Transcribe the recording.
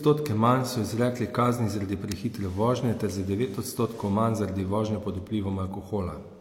odstotke manj so izrekli kazni zaradi prehitre vožnje ter za devet odstotkov manj zaradi vožnje pod vplivom alkohola.